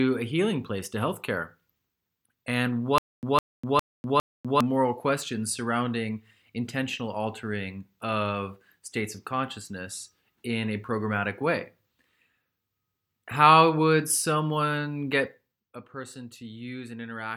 a healing place, to healthcare? And what, moral questions surrounding intentional altering of states of consciousness in a programmatic way? How would someone get a person to use and interact